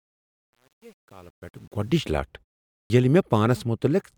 یہ چھ اکہ واریاہ کالہ پیٹھٕ گۄڈنچہ لٹہ ییٚلہ مےٚ پانس متعلق